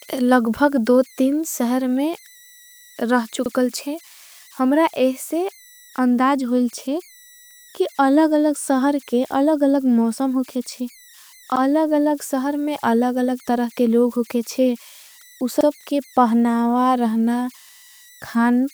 लगभग दो तीन सहर में रह चुकल चे हमरा एसे अन्दाज होईल। चे कि अलग अलग सहर के अलग अलग मौसम होगे चे अलग। अलग सहर में अलग अलग तरह के लोग होगे चे उसब के पहनावा। रहना खान